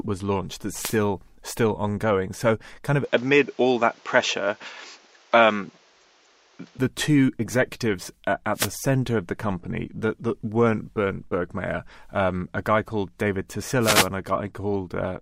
was launched that's still still ongoing. So, kind of amid all that pressure, um, the two executives at the center of the company that, that weren't Bernd Bergmair, um, a guy called David Tassillo and a guy called uh,